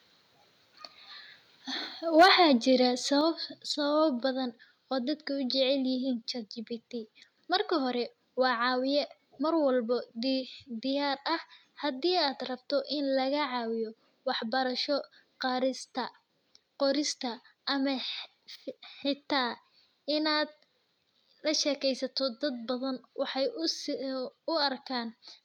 Waxaa jiraa sababa badhan oo dadka ujecelyihin Chatgbt, marka hore wa cawiye , mar walba diyar ah hadi ad rabto in lagacawiyo in lagacawiyo waxbarasho, qorista ma hita in ad lashekesato dad bafhan , waxaay uarkan